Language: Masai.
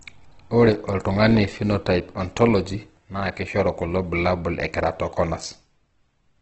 ore oltungani Phenotype Ontology na kishoru kulo bulabul e keratoconus.